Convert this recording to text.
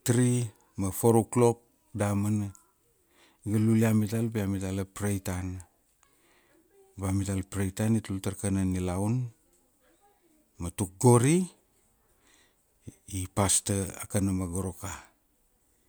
three ma four o'clock damana, iga lulia mital pi amitala prei tana, ba mital prei tana i tul tar kana nilaun, ma tuk gori, i pasta a kanama Goroka.